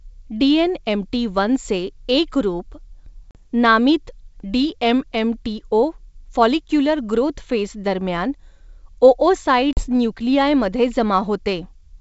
DNMT वनचे एक रूप नामित डीएमएमटीओ फॉलिक्युलर ग्रोथ फेस दरम्यान ओओसाइट्स न्यूक्लीआयमध्ये जमा होते.